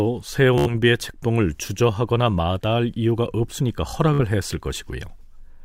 새 왕비의 책봉을 주저하거나 마다할 이유가 없으니까 허락을 했을 것이고요.